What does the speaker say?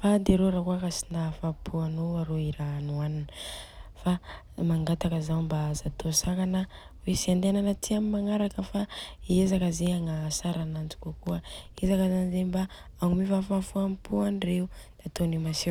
arô rakôa ka hoe tsy nahafapo anô aro i ra nihoanina fa mangataka zany zaho mba aza atô sakana hoe tsy andianana aty amin'ny magnaraka fa izaka ze mba agnatsra ananjy kokoa. Hezaka zany ze mba agnome fahafahampo andreo. Atone